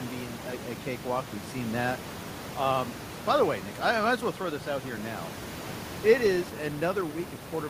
to be in a, a, cakewalk. We've seen that. Um, by the way, Nick, I, I might as well throw this out here now. It is another week of quarterback